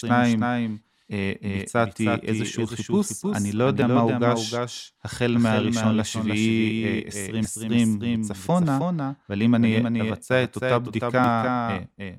22, אה, אה, ביצעתי איזשהו חיפוש, אני לא יודע מה הוגש החל מה מהראשון לשביעי 2020 אה, וצפונה, אבל אם אני אבצע את אותה בדיקה